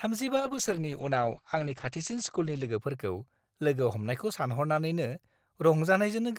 35 बोसोरनि उनाव आंनि खाथिसिन स्कुलनि लोगोफोरखौ लोगो हमनायखौ सानह'रनानैनो रंजानायजों